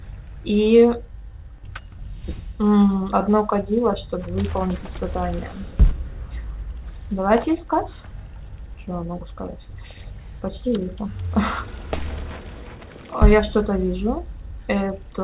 и одно кадило, чтобы выполнить испытание. Давайте искать. Что я могу сказать? Почти лихо. А я что-то вижу. Это